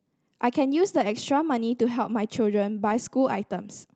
I can use the extra money to help my children buy school items